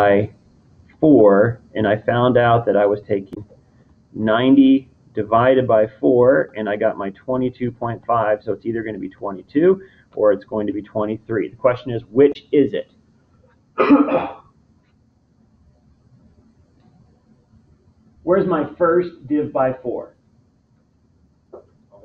by 4, and I found out that I was taking 90 divided by 4, and I got my 22.5, so it's either going to be 22 or it's going to be 23. The question is, which is it? Where's my first div by 4?